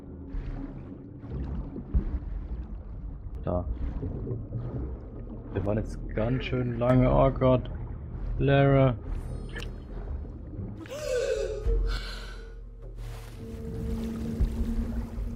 Da. Wir waren jetzt ganz schön lange. Oh Gott. Lara.